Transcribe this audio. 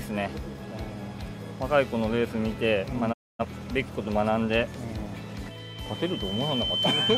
すね若い子のレース見て学こと学んで勝てると思わなかった